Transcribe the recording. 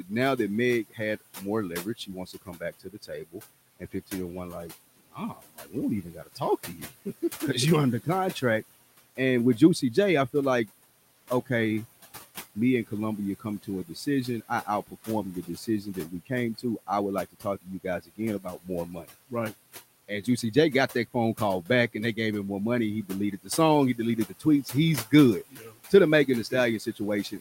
that now that Meg had more leverage, she wants to come back to the table. And 15 to 1, like, no, like, we don't even got to talk to you because you're under contract. And with Juicy J, I feel like, okay – me and Columbia come to a decision. I outperformed the decision that we came to. I would like to talk to you guys again about more money. Right. And Juicy J got that phone call back and they gave him more money. He deleted the song, he deleted the tweets. He's good. Yeah. To the Megan Thee Stallion situation, and